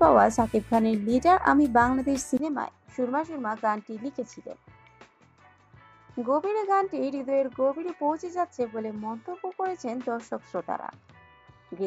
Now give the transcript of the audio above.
পাওয়া সাকিব খানের লিডার আমি বাংলাদেশ সিনেমায় সুরমা সুরমা গানটি লিখেছিলেন গভীরে গানটি হৃদয়ের গভীরে পৌঁছে যাচ্ছে বলে মন্তব্য করেছেন দর্শক শ্রোতারা